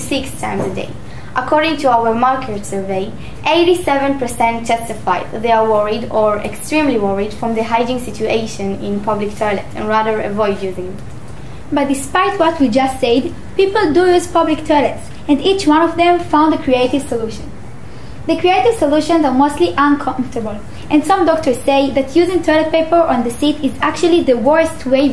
6 times a day. According to our market survey, 87% testified they are worried or extremely worried from the hygiene situation in public toilet and rather avoid using it. But despite what we just said, people do use public toilets, and each one of them found a creative solution. The creative solutions are mostly uncomfortable, and some doctors say that using toilet paper on the seat is actually the worst way